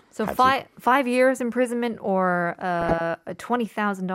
So five five years imprisonment or uh, a twenty thousand